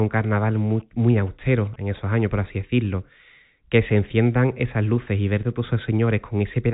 a un carnaval muy, muy austero en esos años, por así decirlo que se enciendan esas luces y ver todos esos señores con ese